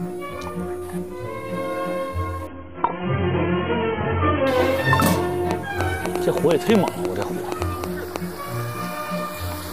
这火也忒猛了！我这火。